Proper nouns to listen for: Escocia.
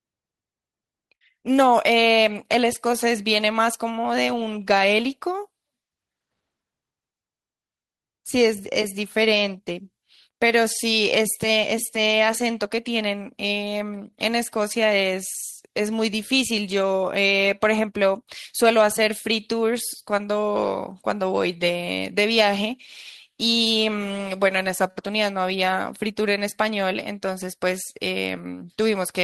No, em, el escocés viene más como de un gaélico, sí es, es diferente, pero sí este, este acento que tienen em, en Escocia es, es muy difícil. Yo, eh, por ejemplo, suelo hacer free tours cuando, cuando voy de, de viaje. Y mm, bueno, en esa oportunidad no había fritura en español, entonces pues em, tuvimos